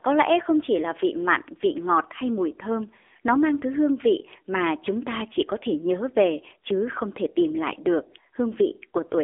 có lẽ không chỉ là vị mặn, vị ngọt hay mùi thơm, nó mang thứ hương vị mà chúng ta chỉ có thể nhớ về chứ không thể tìm lại được, hương vị của tuổi